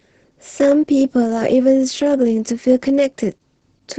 some people are even struggling to feel connected to